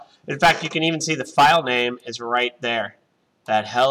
In fact, you can even see the file name is right there, that hello